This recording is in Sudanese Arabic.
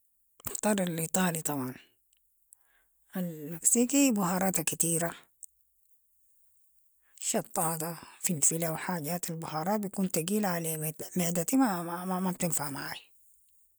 تختار الايطالي طبعا، المكسيكي بهاراتا كتيرة، شطاتها فلفلها و حاجاتها البهارات بتكون تقيلة على معدتي بتنفع معاي.